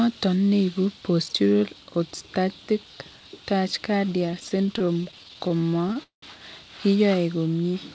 Noton neibu postural orthostatic tachcardia syndrome komakiyoo komyee